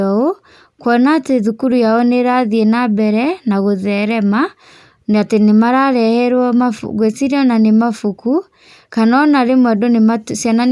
ũũ, kwona atĩ thukuru yao nĩrathiĩ nambere na gũtherema, na atĩ nĩmarareherwo mabu ngwĩciria ona nĩ mabuku, kana ona rĩmwe andũ nimatu ciana